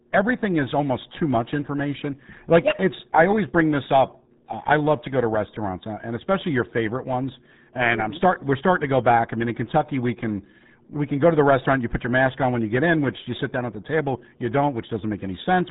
everything is almost too much information. Like yep. it's, I always bring this up. I love to go to restaurants, uh, and especially your favorite ones. And mm-hmm. I'm start, we're starting to go back. I mean, in Kentucky, we can we can go to the restaurant. You put your mask on when you get in, which you sit down at the table. You don't, which doesn't make any sense.